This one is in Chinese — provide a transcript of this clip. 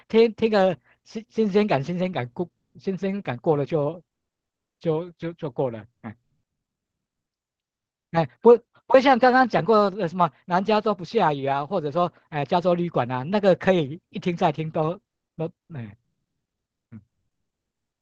听听个新新鲜感，新鲜感过，新鲜感过了就就就就过了，哎、哎、不不会像刚刚讲过的什么南加州不下雨啊，或者说哎、加州旅馆啊，那个可以一听再听都都哎嗯